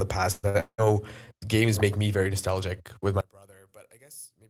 the past because I, know games make me very nostalgic with my brother. But I guess maybe flipping